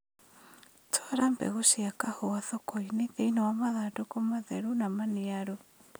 Twara mbegũ cia kahũa thokoinĩ thĩinĩ wa mathandũkũ matheru na maniaru